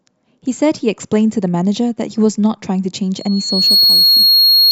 he said he explained to the manager that he was not trying to change any social policy